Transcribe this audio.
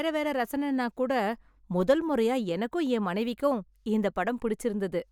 வேற ரசனைனா கூட முதல் முறையா எனக்கும் என் மனைவிக்கும் இந்த படம் புடிச்சு இருந்தது.